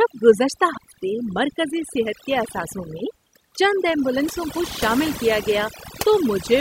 جب گزشتہ ہفتے مرکزِ صحت کے اثاثوں میں چند ایمبولینسوں کو شامل کیا گیا تو مجھے